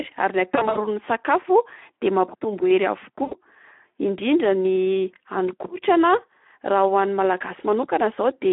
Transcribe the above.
ary ny akamaroan'ny sakafo de mampitombo hery avokoa, indrindra ny hanin-kotrana, raha hoan'ny malagasy manokana izao de